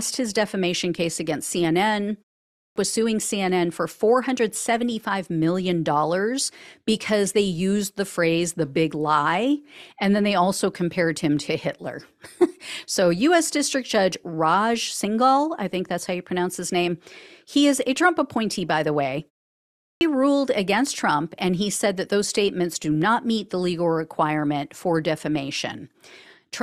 his defamation case against CNN. was suing CNN for $475 million because they used the phrase the big lie. And then they also compared him to Hitler. so, U.S. District Judge Raag Singhal, I think that's how you pronounce his name, he is a Trump appointee, by the way. He ruled against Trump and he said that those statements do not meet the legal requirement for defamation.